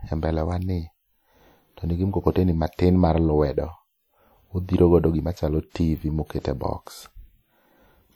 e mbele wa ni to nigi mkokoteni matin mar lwedo. Odhiro go gimachalo TV mokete boks.